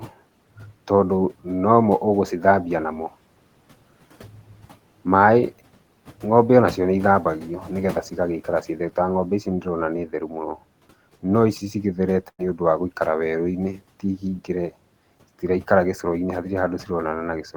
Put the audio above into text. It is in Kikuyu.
tondũ nomo ũgũcithambia namo. Maĩ ng'ombe onacio nĩ ithambagio nĩgetha cigagĩikara ciĩ theru. Ta ng'ombe ici ndĩrona nĩ theru mũno. No ici cigĩtherete nĩ ũndũ wa gũikara werũ-inĩ, ti hingĩre, citiraikara gĩcoro-inĩ, hatirĩ handũ cironana na gĩcoro.